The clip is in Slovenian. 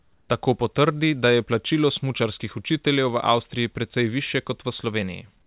Tako potrdi, da je plačilo smučarskih učiteljev v Avstriji precej višje kot v Sloveniji.